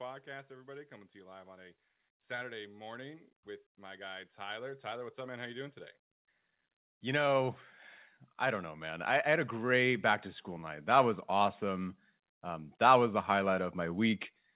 podcast, everybody. Coming to you live on a Saturday morning with my guy Tyler. Tyler, what's up, man? How you doing today? You know, I don't know, man. I, I had a great back to school night. That was awesome. Um, that was the highlight of my week.